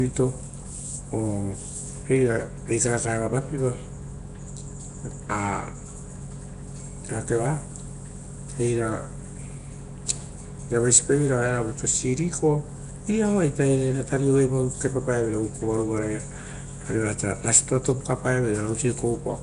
oo era reikae kaeva vakiva eakeva eira eria vaisipaiveira oisio siriko iriavua ita eira eria evoa kepapaevera ukova. aue ita rasito topukapaeveira osio